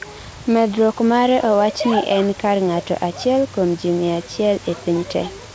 medruok mare owachni en kar ng'ato achiel kuom ji mia achiel e piny te